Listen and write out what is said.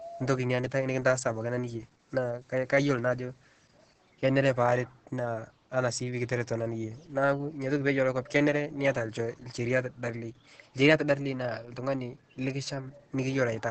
entoki ina nikintasa nanu iye naa kayolo naa ajo kenare paaret naa ena sii pikitareto nanu iye neeku ina toki peeyiolo ena kop kenare niata ilchoreta darlei ilchoreta darlei naa oltungani likisham niyiolo